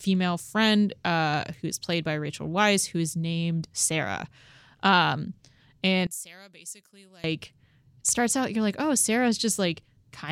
female friend uh, who is played by Rachel Weisz, who is named Sarah. Um, and Sarah basically like starts out, you're like, oh, Sarah's just like kind